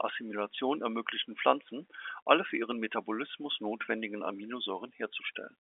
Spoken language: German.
Ammonium-Assimilation ermöglichen Pflanzen, alle für ihren Metabolismus notwendigen Aminosäuren herzustellen.